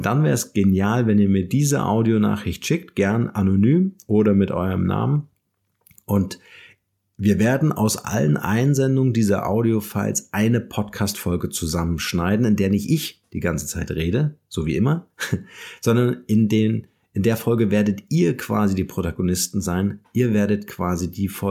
dann wäre es genial, wenn ihr mir diese Audionachricht schickt, gern anonym oder mit eurem Namen. Und wir werden aus allen Einsendungen dieser Audiofiles eine Podcast-Folge zusammenschneiden, in der nicht ich die ganze Zeit rede, so wie immer, sondern in den in der Folge werdet ihr quasi die Protagonisten sein. Ihr werdet quasi die Folge